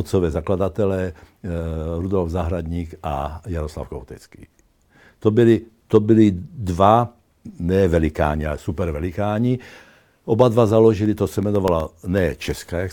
otcové zakladatelé, Rudolf Zahradník a Jaroslav Koutecký. To byli, to byli dva, ne velikáni, ale super velikáni. Oba dva založili, to se jmenovala ne česká, jak